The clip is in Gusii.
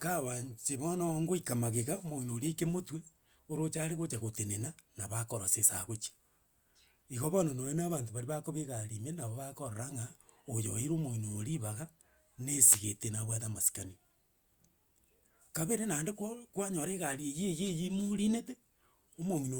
ikawa inche bono ongoika magega, omong'ina oria aike motwe, oroche are gocha gotenena, nabo akorosa ase agochia. Igo bono nonye na abanto baria bakoba egari ime, nabo bakorora ng'a oyo oire omong'ina oyo ribaga, naesigete nabwate amasikani. Kabere naende ko kwanyora egari eyi eyi eyi moorinete, omong'ina